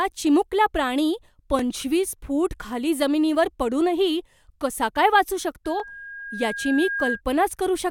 चिमुकला प्राणी पंचवीस फूट खाली जमिनीवर पडूनही कसा काय वाचू शकतो याची मी कल्पनाच करू